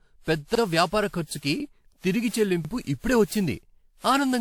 పెద్ద వ్యాపార ఖర్చుకి తిరుగు చెల్లింపు ఇప్పుడే వచ్చింది, ఆనందంగా